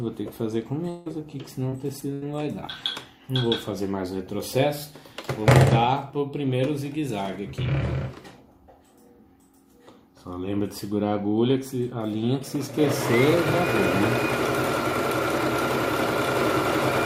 vou ter que fazer com menos aqui, que senão o tecido não vai dar. Não vou fazer mais o retrocesso. Vou mudar para o primeiro zigue-zague aqui. Só lembra de segurar a agulha, que se, a linha que se esquecer já deu, né?